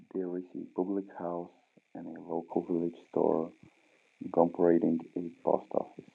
There is a public house and a local village store incorporating a post office.